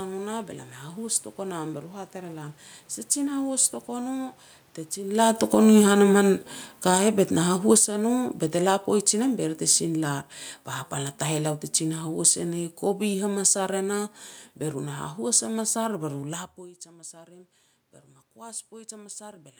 a no nah, be lam hahuas touk u nam. Be ru hat er elam, si te kajin hahuas touk no, te jin la tok o no han a man ka heh bet na hahuas e no bete la poij i nam be ri te sin lar. Ba hapal na taheleo ti jin hahuas e nah kovi hamas ar e nah, be ru na hahuas hamas ar be ru la poij hamas a rim, be ru ma koas poij hamas ar be